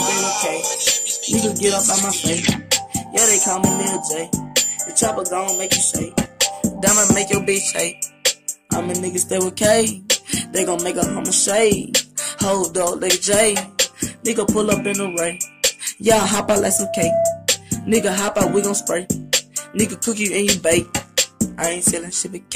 stay okay. Nigga get up on my face. Yeah, they call me Lil Jay. The chopper gon' make you shake. Diamond make your bitch shake. I'm a nigga stay with K. They gon' make a homo shade. Hold up, they J. Nigga pull up in the rain. Y'all hop out like some cake. Nigga hop out, we gon' spray. Nigga cook you and you bake. I ain't selling shit but